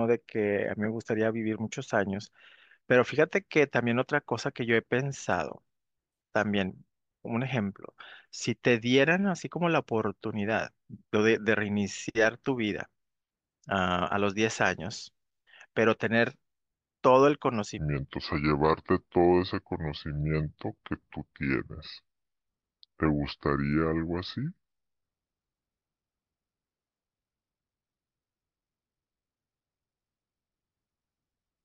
De que a mí me gustaría vivir muchos años. Pero fíjate que también otra cosa que yo he pensado, también, un ejemplo, si te dieran así como la oportunidad de de reiniciar tu vida ah, a los 10 años, pero tener todo el conocimiento, o sea, llevarte todo ese conocimiento que tú tienes. ¿Te gustaría algo así?